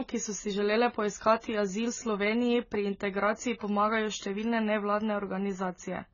ki so si želele poiskati azil Sloveniji pri integraciji pomagajo številne nevladne organizacije.